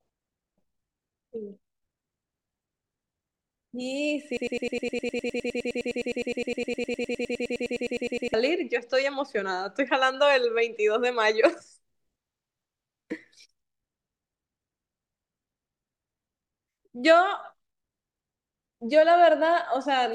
Sí, sí, sí, salir, yo estoy emocionada. Estoy jalando el 22 de mayo. Yo Yo la verdad, o sea,